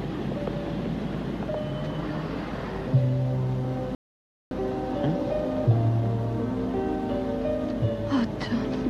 Otto.